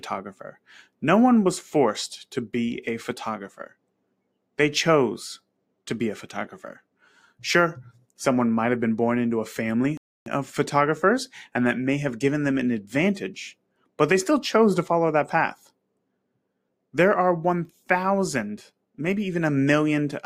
photographer. No one was forced to be a photographer. They chose to be a photographer. Sure, someone might have been born into a family of photographers, and that may have given them an advantage, but they still chose to follow that path. There are 1,000 maybe even a million to,